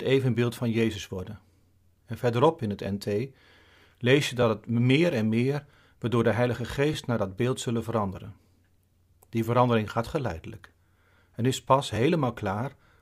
evenbeeld van Jezus worden. En verderop in het NT lees je dat het meer en meer we door de Heilige Geest naar dat beeld zullen veranderen. Die verandering gaat geleidelijk en is pas helemaal klaar